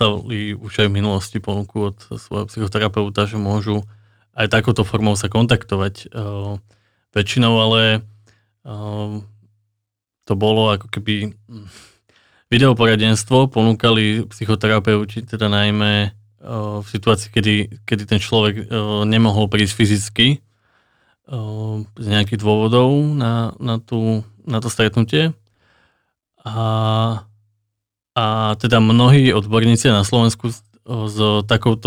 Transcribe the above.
dostali už aj v minulosti ponuku od svojho psychoterapeuta, že môžu aj takouto formou sa kontaktovať. O, väčšinou ale o, to bolo ako keby hm, Videoporadenstvo ponúkali psychoterapeuti, teda najmä e, v situácii, kedy, kedy ten človek e, nemohol prísť fyzicky e, z nejakých dôvodov na, na, tú, na to stretnutie. A, a teda mnohí odborníci na Slovensku s, s takouto